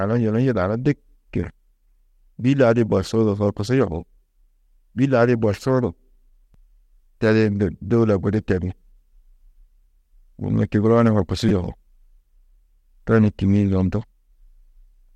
yunu yidanú diki bî ladi borsu du horkusu yohú, bî ladi borsu du tedî dôula gudi tedi buŋa tigiroo ni horkusu yohú, to ni kînniĩ zondu